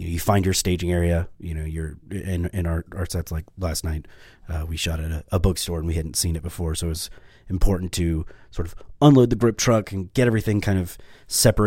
you, know, you find your staging area, you know, you're in, in our, our sets, like last night, uh, we shot at a, a, bookstore and we hadn't seen it before. So it was important to sort of unload the grip truck and get everything kind of separated